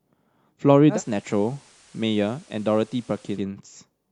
Florida's Natural Mayer and Dorothy Perkins